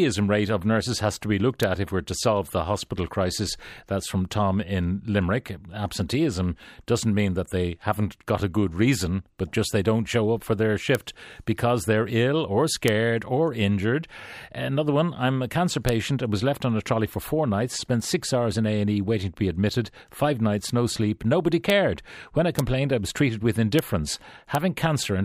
rate of nurses has to be looked at if we're to solve the hospital crisis. That's from Tom in Limerick. Absenteeism doesn't mean that they haven't got a good reason, but just they don't show up for their shift because they're ill or scared or injured. Another one. I'm a cancer patient. I was left on a trolley for four nights. Spent six hours in A and E waiting to be admitted. Five nights, no sleep. Nobody cared. When I complained, I was treated with indifference. Having cancer and